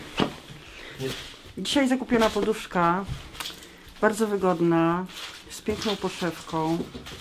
Dzisiaj zakupiona poduszka, bardzo wygodna, z piękną poszewką